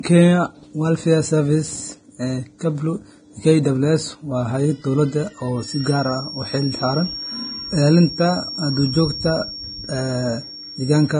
Kenya wildlifeservice wa hayada dowalda si kaar aah u xeelsaran ilalinta duurjokta ee deganka